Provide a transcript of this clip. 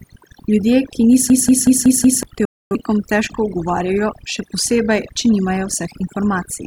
Ljudje, ki niso teoretikom težko ugovarjajo, še posebej, če nimajo vseh informacij.